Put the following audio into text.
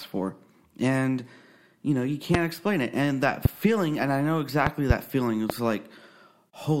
for, and you know, you can't explain it. And that feeling, and I know exactly that feeling. It's like, holy